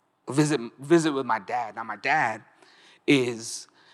visit, visit with my dad. Now, my dad is